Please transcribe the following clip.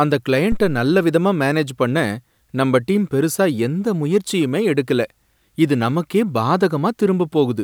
அந்த கிளையண்ட்ட நல்ல விதமா மேனேஜ் பண்ண நம்ம டீம் பெருசா எந்த முயற்சியுமே எடுக்கல, இது நமக்கே பாதகமா திரும்பப் போகுது.